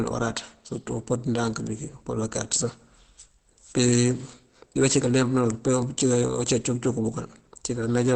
uwaráaţ surëtú umpaţ ndank bëënkí, umpaţ báakáaţ sá. Mee bancí kooleempënawël pee abací kooleempënawël peenkacok cookan bëkël, ací kaaneej